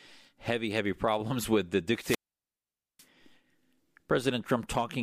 heavy, heavy problems with the President Trump talking